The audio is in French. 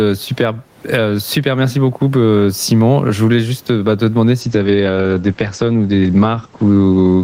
euh, super, euh, super, merci beaucoup, euh, Simon. Je voulais juste bah, te demander si tu avais des personnes ou des marques ou,